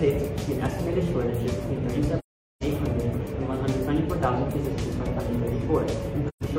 States, we see an estimated shortage of between 37,800 and 124,000 physicians by 2034, including